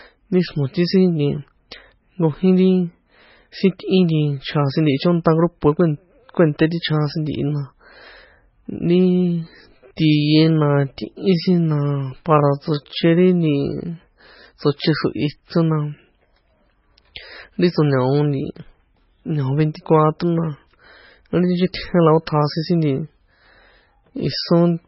mismo ti sin nti nkojín ri sin tꞌin nti chjasin ntihi chónṭa grupo kue, kuènṭé ri chjasin ntihi na ri tie na tꞌin sin na para tsoche ri nti, tsoche xrohi chrona, ri tso̱ñao nti ña̱o veiticuatro na ri nchítjen la ó ṭjasin sin ison